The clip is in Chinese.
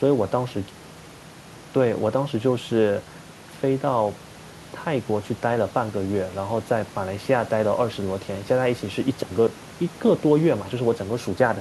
以我当时，对，我当时就是飞到泰国去待了半个月，然后在马来西亚待了二十多天，加在一起是一整个一个多月嘛，就是我整个暑假的